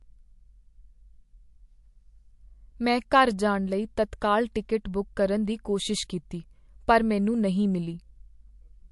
ਮੈਂ ਘਰ ਜਾਣ ਲਈ ਤਤਕਾਲ ਟਿਕਟ ਬੁੱਕ ਕਰਨ ਦੀ ਕੋਸ਼ਿਸ਼ ਕੀਤੀ ਪਰ ਮੈਨੂੰ ਨਹੀਂ ਮਿਲੀ।